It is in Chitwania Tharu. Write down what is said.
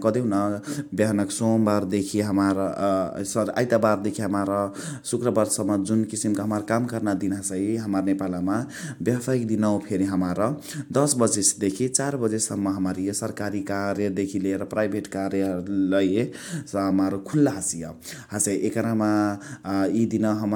कह्देउन बेहना क सोमबार देखी हमार आइतबार देखी हमार सुक्रबार सम्म जुन किसिम म काम कर्ना दिन हसइ, हमार नेपाल मा बिहफइक दिनवा फेनी हमार दस बजे चार बजे सम्म, हमार इय सर्कारी कार्य देखी लेर प्राइभेट कार्य लए हमार खुल्ल हसिय । हसे एकरमा इ दिनवा